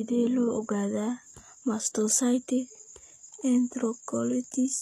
Sidee loo ogaadaa mastocytic enterocolits?